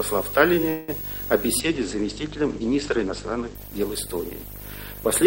посла в Таллине о беседе с заместителем министра иностранных дел Эстонии. Последний